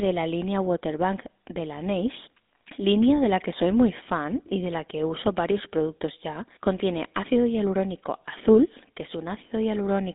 de la línea Waterbank de la Neige línea de la que soy muy fan y de la que uso varios productos ya, contiene ácido hialurónico azul, que es un ácido hialurónico